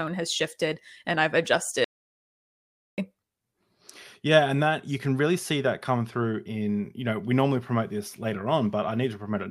has shifted and I've adjusted Yeah, and that you can really see that come through in, you know, we normally promote this later on, but I need to promote it